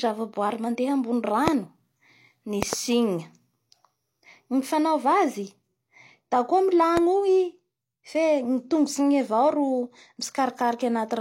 javaboary mandeha ambony rano ny signe ny fanaova zy, da koa milagno io i fe ny tombotsin'igny avao ro mitsikarikariky anaty